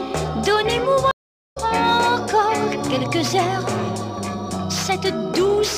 donnez-moi quelques heures cette douce